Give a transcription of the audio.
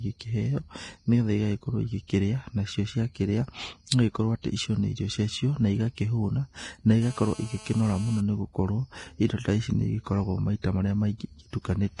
ikĩheo nĩgetha igagĩkorwo igĩkĩrĩa, nacio ciakĩrĩa no ikorwo atĩ icio nĩ irio ciacio, na igakĩhũna na igakorwo igĩkĩnora mũno nĩ gũkorwo indo ta ici nĩ igĩkoragwo maita marĩa maingĩ igĩtukanĩte